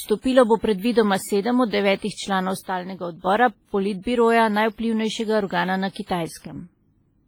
Odstopilo bo predvidoma sedem od devetih članov stalnega odbora politbiroja, najvplivnejšega organa na Kitajskem.